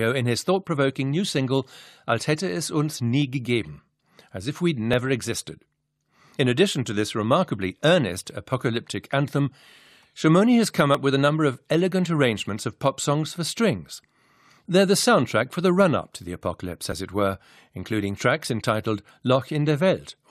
in his thought provoking new single, Als hätte es uns nie gegeben, as if we'd never existed. In addition to this remarkably earnest apocalyptic anthem, Schamoni has come up with a number of elegant arrangements of pop songs for strings. They're the soundtrack for the run up to the apocalypse, as it were, including tracks entitled Loch in der Welt,